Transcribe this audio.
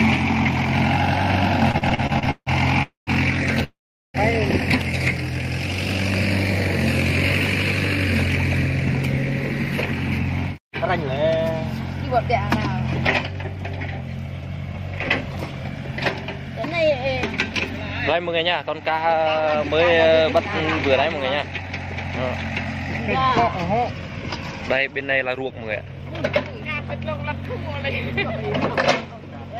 đây mọi người nha, con cá ờ, mới ờ, bắt vừa đấy mọi người nha. Đây bên này là ruộng mọi người ạ.